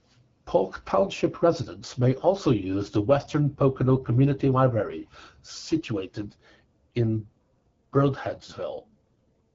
Polk Township residents may also use the Western Pocono Community Library situated in Brodheadsville.